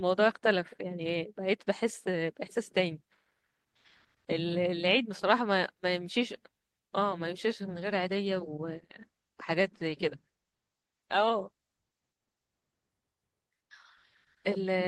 الموضوع اختلف يعني بقيت بحس باحساس تاني ال- العيد بصراحه ما ما يمشيش اه ما يمشيش من غير عيديه وحاجات زي كده اه ال